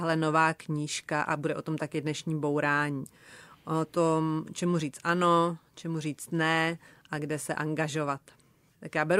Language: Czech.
tahle nová knížka a bude o tom taky dnešní bourání. O tom, čemu říct ano, čemu říct ne a kde se angažovat. Tak já beru